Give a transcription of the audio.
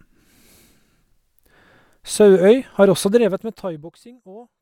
Sauøy har også drevet med thaiboksing og